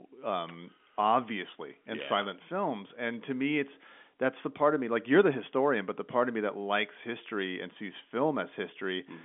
um, obviously in yeah. silent films, and to me, it's that's the part of me. Like you're the historian, but the part of me that likes history and sees film as history. Mm-hmm.